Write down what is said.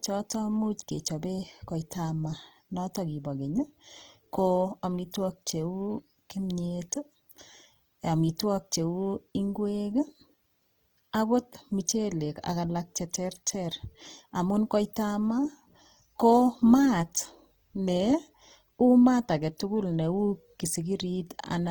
much kechobei koita maa noto kibo keny ko omitwok cheu kimyet omitwok cheu ngwek akot michelek ak alak cheterter amun koitab maa ko maat neu maat agetugul neu kisikirit anan